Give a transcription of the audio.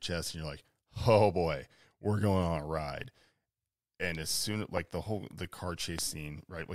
chest and you're like oh boy we're going on a ride and as soon like the whole the car chase scene right